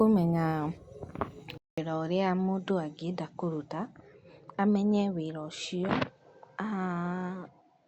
nĩkũmenya wĩra ũria mũndũ angĩenda kũrũta amenye wĩra ũcio